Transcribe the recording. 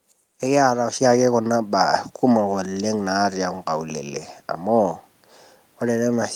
Ekiata oshiake kuna baa kumok oleng tonkaulele